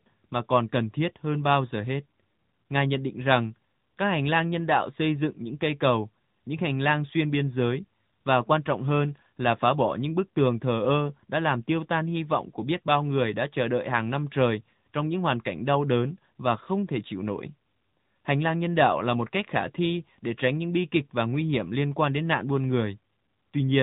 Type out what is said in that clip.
mà còn cần thiết hơn bao giờ hết. Ngài nhận định rằng các hành lang nhân đạo xây dựng những cây cầu, những hành lang xuyên biên giới và quan trọng hơn là phá bỏ những bức tường thờ ơ đã làm tiêu tan hy vọng của biết bao người đã chờ đợi hàng năm trời trong những hoàn cảnh đau đớn và không thể chịu nổi. Hành lang nhân đạo là một cách khả thi để tránh những bi kịch và nguy hiểm liên quan đến nạn buôn người. Tuy nhiên,